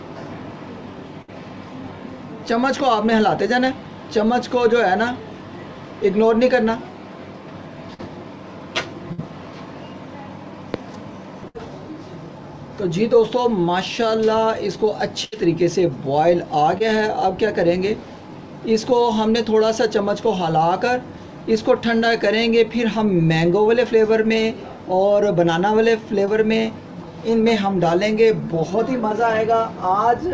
चम्मच को आपने हिलाते जाना चम्मच को जो है ना इग्नोर नहीं करना तो जी दोस्तों माशाल्लाह इसको अच्छे तरीके से बॉयल आ गया है अब क्या करेंगे इसको हमने थोड़ा सा चम्मच को हला कर इसको ठंडा करेंगे फिर हम मैंगो वाले फ्लेवर में और बनाना वाले फ्लेवर में इनमें हम डालेंगे बहुत ही मज़ा आएगा आज